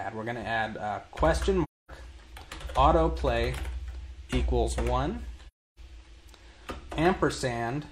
add. We're going to add uh, question autoplay equals 1 ampersand